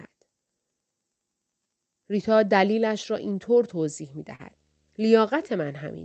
ریتا دلیلش را اینطور توضیح می دهد. لیاقت من همین